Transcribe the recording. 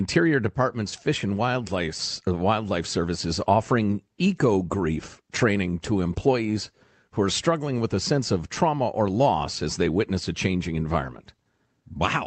Interior Department's Fish and Wildlife, uh, Wildlife Service is offering eco grief training to employees who are struggling with a sense of trauma or loss as they witness a changing environment. Wow.